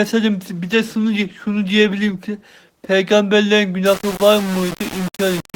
mesela bir de şunu, şunu diyebilirim ki Peygamberlerin günahı var mıydı? imtihan için verdi